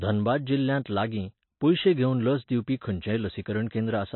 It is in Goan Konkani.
धनबाद जिल्ल्यांत लागीं, पयशे घेवन लस दिवपी खंयचेंय लसीकरण केंद्र आसा?